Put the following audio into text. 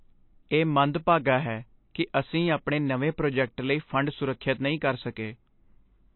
ਇਹ ਮੰਦਭਾਗਾ ਹੈ ਕਿ ਅਸੀਂ ਆਪਣੇ ਨਵੇਂ ਪ੍ਰੋਜੈਕਟ ਲਈ ਫੰਡ ਸੁਰੱਖਿਅਤ ਨਹੀਂ ਕਰ ਸਕੇ।